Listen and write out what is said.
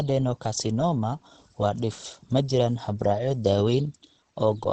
hidradenocarcinoma waa dhif, ma jiraan habraacyo daawaynta oo